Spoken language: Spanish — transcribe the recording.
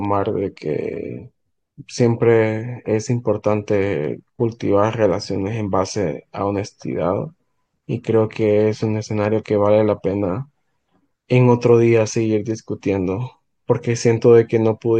tomar de que siempre es importante cultivar relaciones en base a honestidad y creo que es un escenario que vale la pena en otro día seguir discutiendo porque siento de que no